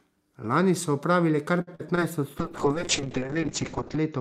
Lani so opravili kar petnajst odstotkov več intervencij kot lepo